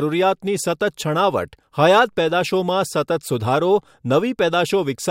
જરૂરિયાતની સતત છણાવટ હયાત પેદાશોમાં સતત સુધારો નવી પેદાશો